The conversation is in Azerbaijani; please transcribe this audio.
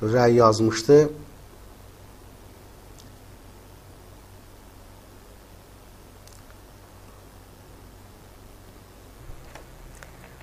rəy yazmışdı.